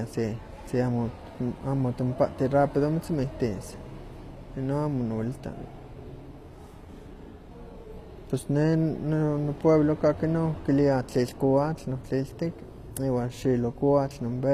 sí, si amo amo otimopahti rapido mitzmiktis, ino amo nihwelita. Pus ne no no pueblo kahki inon kiliah tlilkowatl, inon tliltik, iwan xilokowatl, non